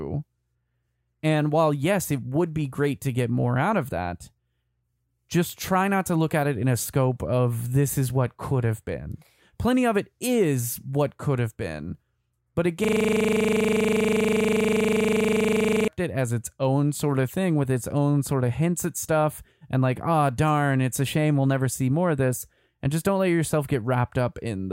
to. And while, yes, it would be great to get more out of that, just try not to look at it in a scope of this is what could have been. Plenty of it is what could have been. But again, it as its own sort of thing with its own sort of hints at stuff and like, ah, oh, darn, it's a shame we'll never see more of this. And just don't let yourself get wrapped up in